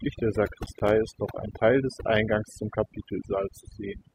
der Sakristei ist noch ein Teil des Eingangs zum Kapitelsaal zu sehen.